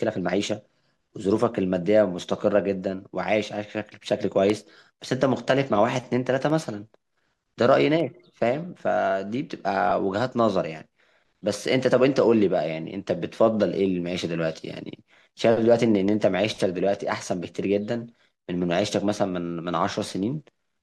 في المعيشه ظروفك المادية مستقرة جدا وعايش عايش بشكل بشكل كويس بس انت مختلف مع واحد اتنين تلاتة مثلا ده رأي ناس فاهم فدي بتبقى وجهات نظر يعني بس انت طب انت قول لي بقى يعني انت بتفضل ايه المعيشة دلوقتي يعني شايف دلوقتي ان ان انت معيشتك دلوقتي احسن بكتير جدا من من معيشتك مثلا من من عشر سنين